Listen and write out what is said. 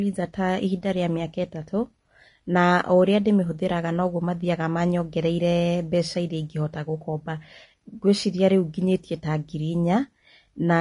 Fuliza ta ihinda rĩa mĩaka ĩtatũ na ũrĩa ndĩ mĩhũthĩraga noguo mathiaga manyongereire mbeca iria ingĩhota gũkomba. Ngwĩciria rĩu nginyĩtie ta ngiri inya na